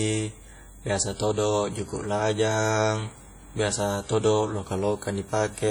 biasa todo juku' lajang, biasa todo' loka-loka ni pake